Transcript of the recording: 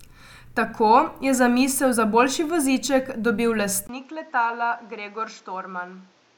Tako je zamisel za boljši voziček dobil lastnik letala Gregor Štorman.